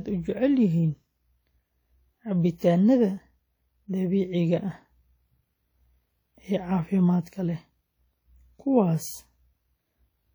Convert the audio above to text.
u jecel yihiin cabitaanada dabiiciga ah ee caafimaadka leh, kuwaas